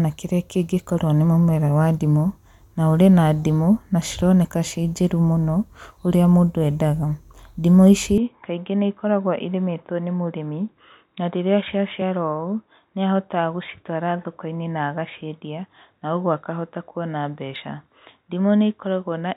kĩrĩa kĩngĩkorwo nĩ mũmera wa ndimũ, na ũrĩ na ndimũ, na cironeka ci njĩru mũno, ũrĩa mũndũ endaga. Ndimũ ici, kaingĩ nĩ ikoragwo ĩrĩmĩtwo nĩ mũrĩmi, na rĩrĩa ciaciara ũũ, nĩ ahotaga gũcitũara thoko-inĩ na agaciendia, na ũguo akahota kuona mbeca. Ndimũ nĩ ikoragwo na